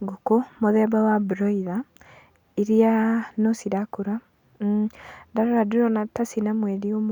ngũkũ mũthemba wa broiler iria no cirakũra, ndarora ndĩrona ta ciĩ na mweri ũmwe